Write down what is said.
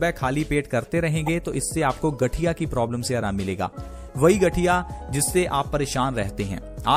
खाली पेट करते रहेंगे तो इससे आपको गठिया की प्रॉब्लम से आराम मिलेगा वही गठिया जिससे आप परेशान रहते हैं